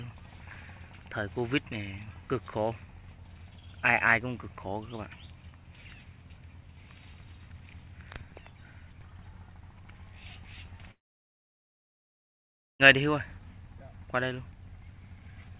luôn Thời Covid này cực khổ Ai ai cũng cực khổ các bạn ngơi đi Hiếu ơi Qua đây luôn